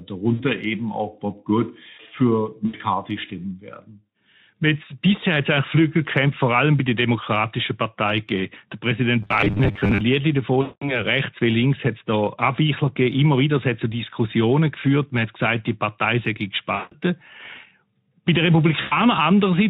darunter eben auch Bob Good, für McCarthy stimmen werden. Jetzt, bisher hat es eigentlich Flügelkämpfe vor allem bei der Demokratischen Partei gegeben. Der Präsident Biden hat können Liedli davor rechts wie links hat es da Abweichler gegeben. Immer wieder es hat zu Diskussionen geführt. Man hat gesagt, die Partei sei gespalten. Bei den Republikanern andererseits